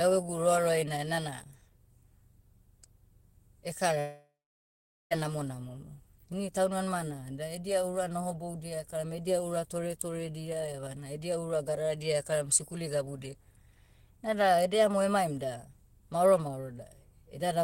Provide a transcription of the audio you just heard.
lau egu roaroaina enana, ekara, namonamomu. Ini taunimanima na da edia ura nohoboudia ekaram edia ura toretoredia evana edia ura gadaradia ekaram sikuli gabudiai. Nada edeamo emaim da, maoro maoro da,